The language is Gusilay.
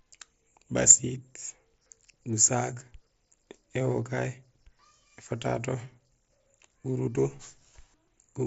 basiit, gusaak, éwokay, éfatato, guruto,